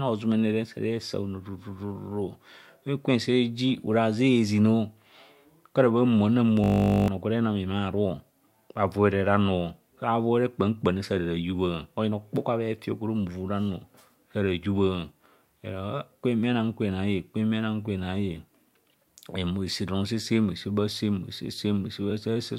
hosumene re se hera sa hono tu tu tu kwenkwen sa eji ora haze a ezin o kara bhan bhoa onoo gwere enang bhimai aru, bhavibhere ranu o, sa vibhere kpam kpam sa ada rayubha oyina okpo gwabhe efi gwer o hohumo ovuranu eroa. Kwem enang kwe nae. Kwen enang kwe nae. Ehumo ese bha don. Ose seem o, esebha seem o. Ese bhadon. Se esebho